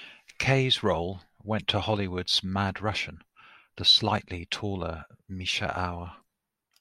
Kaye's role went to Hollywood's "Mad Russian," the slightly taller Mischa Auer.